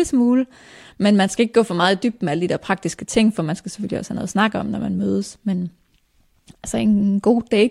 smule. Men man skal ikke gå for meget dybt med alle de der praktiske ting, for man skal selvfølgelig også have noget at snakke om, når man mødes. Men altså en god date